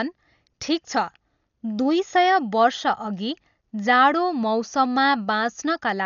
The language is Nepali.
ठिक छ, दुई सय वर्षअघि जाडो मौसममा बाँच्नका